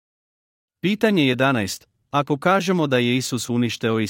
Pitanje 11. Ako kažemo da je Isus uništeo i